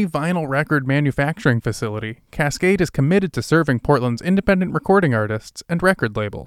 vinyl record manufacturing facility, Cascade is committed to serving Portland's independent recording artists and record labels.